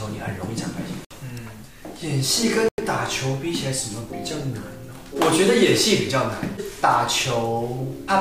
候，你很容易敞开心胸。演戏跟打球比起来，什么比较难呢？我觉得演戏比较难，打球它